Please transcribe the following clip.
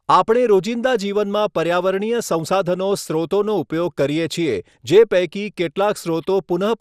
આપણે રોજીંદા જીવનમાં પર્યાવરણીય સંસાધનો સ્રોતોનો ઉપયોગ કરીએ છીએ જે પૈકી કેટલાક સ્રોતો